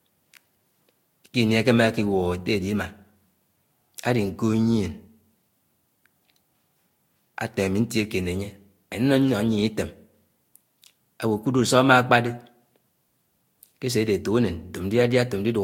ekémeéké wuo ette adẽ imm̃a, àliñkóod nyién ámi ntié keẽd né añye, ãnye ánó nyién ìtém awo ùkùdó usọ amàkpãde késé adé etók unèn toom dìádiá toom ũdúk